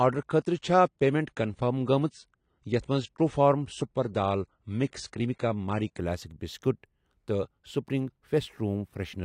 آرڈرُٕ خٲطرٕ چھا payment confirm گٔمٕژ یتھ مَنٛز ٹروٗفارم super dal mix Cremica Marie classic biscuit تہٕ سپرٛنٛگ فٮ۪سٹ روٗم فرٛٮ۪شنَر